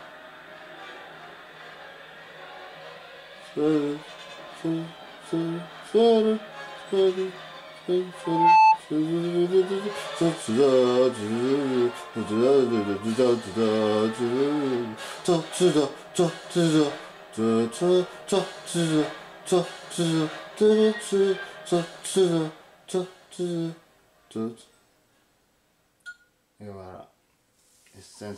Et voilà. Et c'est